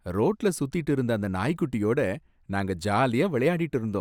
ரோட்டுல சுத்திட்டு இருந்த அந்த நாய்க்குட்டியோட நாங்க ஜாலியா விளையாடிட்டு இருந்தோம்